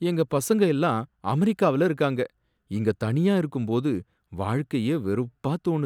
எங்க பசங்க எல்லாம் அமெரிக்காவுல இருக்காங்க, இங்க தனியா இருக்கும்போது வாழ்க்கையே வெறுப்பா தோணுது.